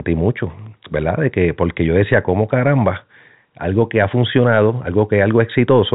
mucho, ¿verdad? De que, porque yo decía, ¿cómo caramba? Algo que ha funcionado, algo que es algo exitoso,